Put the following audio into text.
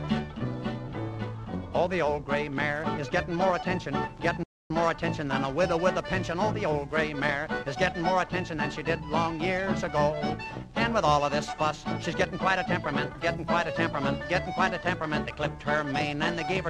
Oh, the old gray mare is getting more attention, getting more attention than a widow with a pension. Oh, the old gray mare is getting more attention than she did long years ago. And with all of this fuss, she's getting quite a temperament, getting quite a temperament, getting quite a temperament. They clipped her mane and they gave her